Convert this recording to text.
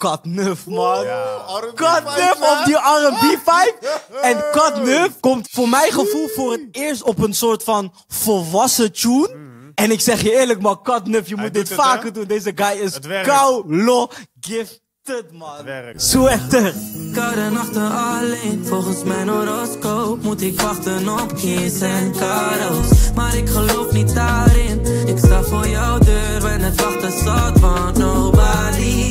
Katnuf, man. Katnuf op die R&B 5. En Katnuf komt voor mijn gevoel voor het eerst op een soort van volwassen tune. Mhm. En ik zeg je eerlijk, man, Katnuf, je moet dit vaker doen. Deze guy is lo, gifted, man. Sweater. Koude nachten alleen, volgens mijn horoscoop moet ik wachten op kies en Karo's. Maar ik geloof niet daarin, ik sta voor jouw deur en het wachten zat